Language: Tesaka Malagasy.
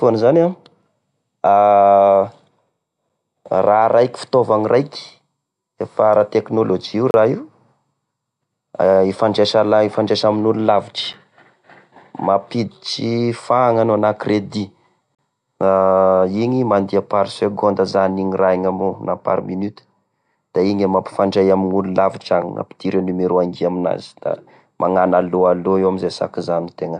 zany an! raha raiky fitaovany raiky, efa ara tekonolojia io raha io; ifandraisan'la- ifandraisa amin'olo lavitra, mampiditry fahana agnao na credit; igny mandeha par seconde zany iny raha iny amignao na par minute, da igny e mampifandray amign'olo lavitry agny ampidiro e numero angia aminazy da magnano allô allô eo amizay sy akizano itegna.